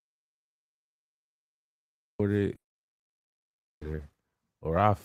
it. later, or I'll